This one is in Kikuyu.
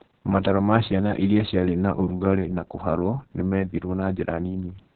Mataro ma ciana iria ciarĩ na ũrugarĩ na kũharo nĩmethirũo na njĩra nini